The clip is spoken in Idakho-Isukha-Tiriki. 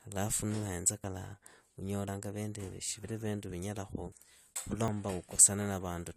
Alafu nuuhenza kalaha unyolanga vinduivi shi vili vindu vinyala khulomba ukosane na vandu